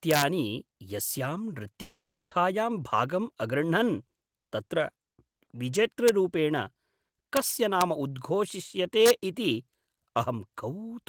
अपत्यानि यस्यां नृत्यस्पर्धायां भागम् अगृह्णन् तत्र विजेतृरूपेण कस्य नाम उद्घोषिष्यते इति अहं कौतुकेन